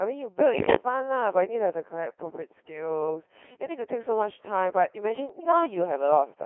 I mean you build is fun lah but you need to have the correct appropriate skills you need to take so much time but imagine now you have a lot of